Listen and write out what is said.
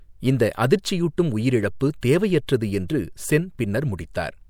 இந்த அதிர்ச்சியூட்டும் உயிர் இழப்பு தேவையற்றது என்று சென் பின்னர் முடித்தார்.